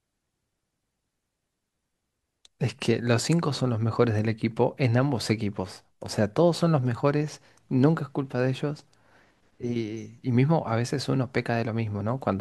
Es que los cinco son los mejores del equipo en ambos equipos. O sea, todos son los mejores, nunca es culpa de ellos. Y, y mismo a veces uno peca de lo mismo, ¿no? Cuando